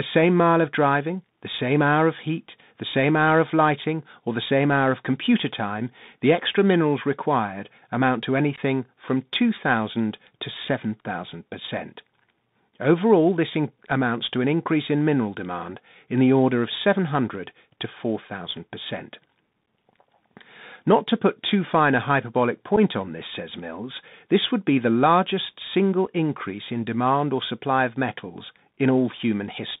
same mile of driving, the same hour of heat, the same hour of lighting, or the same hour of computer time, the extra minerals required amount to anything from 2,000 to 7,000%. Overall, this in- amounts to an increase in mineral demand in the order of 700 to 4,000%. Not to put too fine a hyperbolic point on this, says Mills, this would be the largest single increase in demand or supply of metals in all human history.